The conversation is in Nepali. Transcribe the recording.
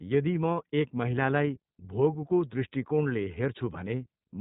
यदि म एक महिलालाई भोगको दृष्टिकोणले हेर्छु भने